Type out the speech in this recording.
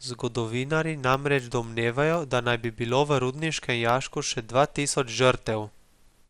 Zgodovinarji namreč domnevajo, da naj bi bilo v rudniškem jašku še dva tisoč žrtev.